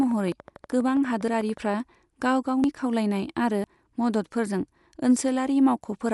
महरै गोबां हादोरारिफ्रा गाव गावनि खावलायनाय आरो मददफोरजों ओनसोलारि मावख'फोराव